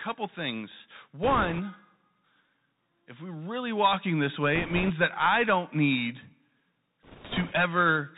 couple things. One, if we're really walking this way, it means that I don't need to ever